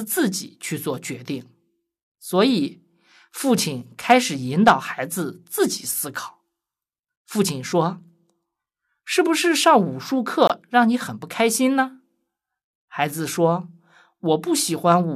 自己去做决定，所以。父亲开始引导孩子自己思考。父亲说：“是不是上武术课让你很不开心呢？”孩子说：“我不喜欢武